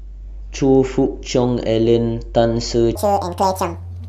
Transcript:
Choe Fook Cheong Alan Tan Ser Cher and Claire Chiang